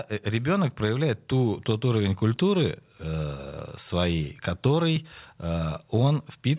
ребенок проявляет ту, тот уровень культуры э, своей, который он